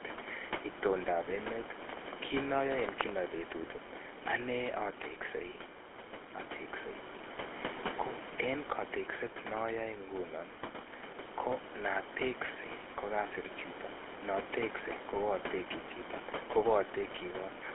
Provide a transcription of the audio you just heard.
itondab emet, kit noyoe en Kila betut anee oteksei. En koteset noyoe ngunon ko natekse kokasir chito natekse ko kotekyi chito kokotyi kot